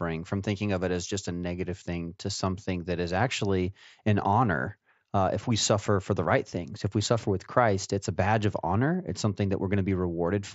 from thinking of it as just a negative thing to something that is actually an honor uh, if we suffer for the right things, if we suffer with Christ, it's a badge of honor. It's something that we're going to be rewarded